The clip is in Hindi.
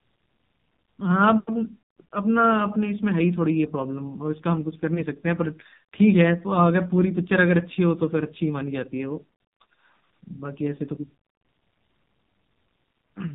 हाँ अपन- अपना अपने इसमें है ही थोड़ी ये प्रॉब्लम इसका हम कुछ कर नहीं सकते हैं पर ठीक है अगर पूरी पिक्चर अगर अच्छी हो तो फिर अच्छी ही मानी जाती है वो बाकी ऐसे तो